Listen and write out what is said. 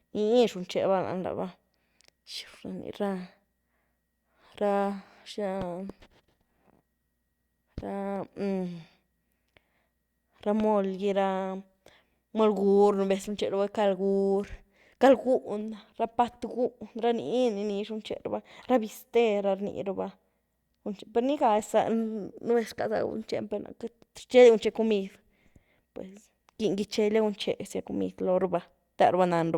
nizh runcherubalan laruba, ra-ra xinagilan ra ra moly gí ra moly gwuur, nuvez runcheruba cald gwuur, cal guún na, ra pat' guún ra nini nizh runcheruba, ra biste ra rniruba, per' nigaziza, nubéz rcaza gunchén per' queity rcheldia runché cumid' pues rquieny gíchielia gunché cumid' loóhruba té laruba nanruba.